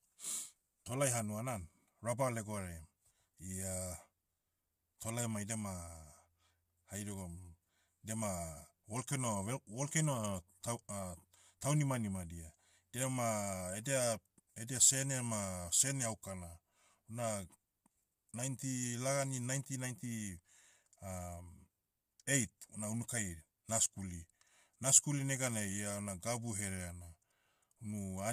tolai hanuana an. Rabaul egouraiam. Ia, tolai ma idia ma, haidegoum, diama, volcano vel- volcano, tau- taunimanima dia. Diama, edia- edia sene ma, sene aukana. Una, ninety- lagani ninety ninety, eight, una unukai, naskuli. Naskuli neganai ia na gabu hereana. Unu